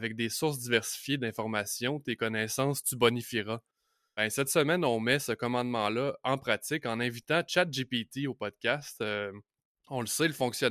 des sources diversifiées d'informations, tes connaissances, tu bonifieras. Ben, cette semaine, on met ce commandement-là en pratique en invitant ChatGPT au podcast on le sait, le fonctionnement